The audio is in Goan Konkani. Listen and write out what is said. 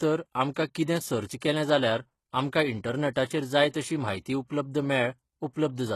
तर आमकां कितें सर्च केलें जाल्यार आमकां इण्टनॅटाचेर जाय तशी म्हायती उपलब्द मेळ, उपलब्द